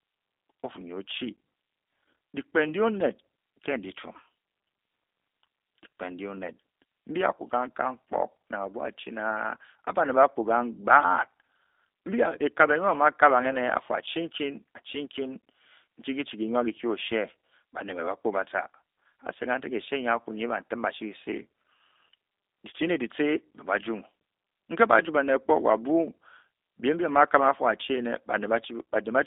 ofu o-chi-chi diben-ndi oned ke ndi chuom. dipen. ndi. oned. mbi aku kan-kan kpok na abua chi-naa a baned ba kpu gang kbiat ekebe nyi a ma kabang afu a chikin-achikin oki-ki-chi ki nuakilkin. o-shee baned nba kpu batcha atche wantak e-shee nya aku nyibantem-achi-kisi ditchi ne-ditchi nmbe ba juing nke ba ju baned kpole biem mbii a mou-aleabang atu a-chi ene baned ba